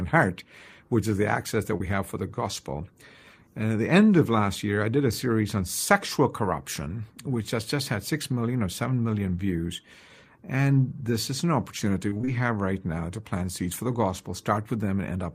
heart, which is the access that we have for the gospel. And at the end of last year, I did a series on sexual corruption, which has just had 6 million or 7 million views. And this is an opportunity we have right now to plant seeds for the gospel, start with them and end up